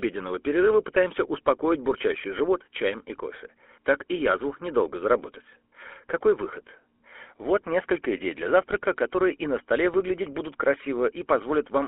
обеденного перерыва пытаемся успокоить бурчащий живот чаем и кофе. Так и язву недолго заработать. Какой выход? Вот несколько идей для завтрака, которые и на столе выглядеть будут красиво и позволят вам